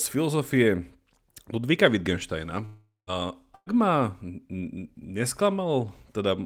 filozofie Ludvíka Wittgensteina. Ak ma nesklamal teda